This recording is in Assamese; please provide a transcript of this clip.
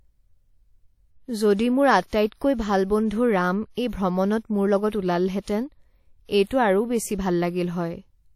যদি মোৰ আটাইতকৈ ভাল বন্ধু ৰাম এই ভ্ৰমণত মোৰ লগত ওলালহেঁতেন। এইটো আৰু বেছি ভাল লাগিল হয়।